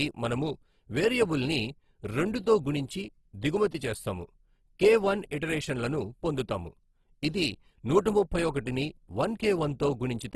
మనము వేరియబుల్ని రెండు తో గుణించి దిగుమతి చేస్తాము కే వన్ ఇటరేషన్లను పొందుతాము. ఇది నూట ముప్పై ఒకటిని వన్ కే వన్ తో గుణించితే